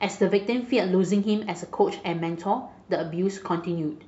as the victim feared losing him as a coach and mentor the abuse continued